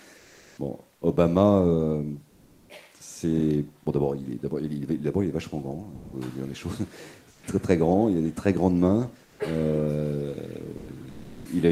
Bon, Obama, euh, c'est. Bon, d'abord, il, est, vachement grand, il dire les choses. est très très grand, il a des très grandes mains. il a